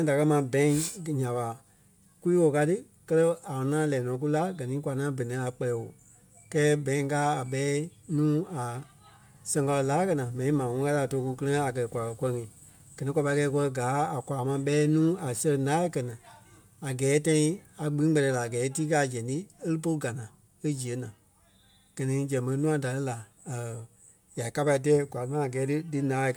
da kɛ́ ma bank nya ɓa kwii-woo kaa ti kɛlɛ a ŋaŋ lɛ́ɛ nɔ ku lá gɛ ni kwa ŋaŋ bene a kpɛlɛɛ woo. Kɛɛ bank káa a gbɛɛ nuu a sɛŋ kao laa kɛ̀ naa mɛni maa ŋuŋ káa ti a too kú kili-ŋa a kɛ̀ kwa kɛ. Gɛ ni kwa pai kɛ̂i kúwɔ gáa a kwaa ma ɓɛi nuu a sɛŋ laa kɛ̀ naa a gɛɛ tãi a gbîŋ kpɛtɛ la a gɛɛ e tɛɛ kɛ́ a zɛŋ ti e lí polu gana e ziɣe naa. Gɛ ni zɛŋ ɓé nûa da lí la ya íkapa tɛɛ kwa ti ma a gɛɛ dí- dí laa